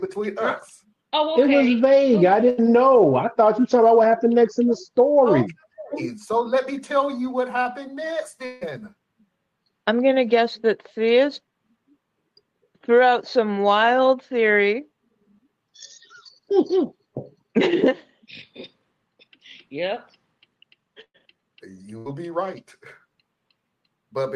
between us. Oh, okay. It was vague. I didn't know. I thought you were talking about what happened next in the story. So let me tell you what happened next then. I'm going to guess that Theus threw out some wild theory. yep. You will be right. But